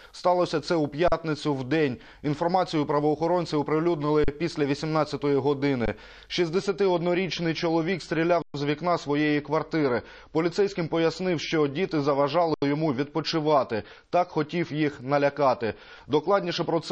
Сталося це у п'ятницю в день. Інформацію правоохоронці оприлюднили після 18-ї години. 61-річний чоловік стріляв з вікна своєї квартири. Поліцейським пояснив, що діти заважали йому відпочивати. Так хотів їх налякати. Докладніше про це у